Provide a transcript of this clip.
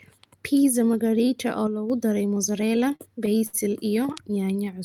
Pizza Margherita oo lagu daray mozzarella, basil iyo yaanyo